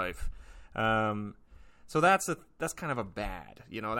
life. Um, so that's a that's kind of a bad, you know,